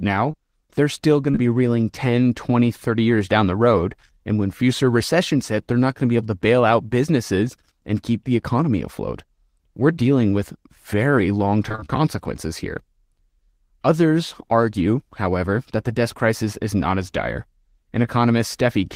now, they're still going to be reeling 10, 20, 30 years down the road. And when future recessions hit, they're not going to be able to bail out businesses and keep the economy afloat we're dealing with very long term consequences here. Others argue, however, that the debt crisis is not as dire. An economist, Steffi